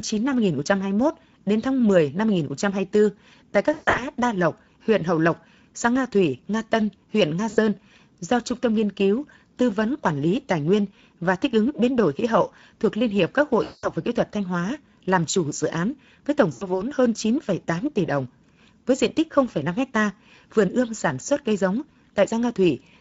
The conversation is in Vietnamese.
9 năm 2021 đến tháng 10 năm 2024 tại các xã Đa Lộc, huyện Hậu Lộc, xã Nga Thủy, Nga Tân, huyện Nga Sơn do Trung tâm Nghiên cứu tư vấn quản lý tài nguyên và thích ứng biến đổi khí hậu thuộc Liên hiệp các hội học và kỹ thuật Thanh Hóa làm chủ dự án với tổng hơn 9,8 tỷ đồng. Với diện tích 0,5 hecta, vườn ươm sản xuất cây giống tại Giang Nga Thủy